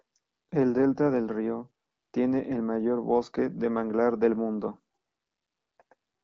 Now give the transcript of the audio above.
El delta del río tiene el mayor bosque de manglar del mundo.